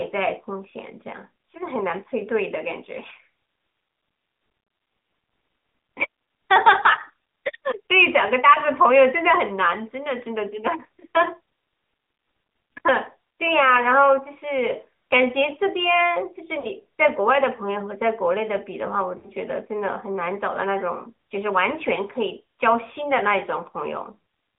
也在空闲，这样就是很难配对的感觉。对，找个搭子朋友真的很难，真的真的真的。对呀，然后就是感觉这边就是你在国外的朋友和在国内的比的话，我就觉得真的很难找到那种就是完全可以交心的那一种朋友。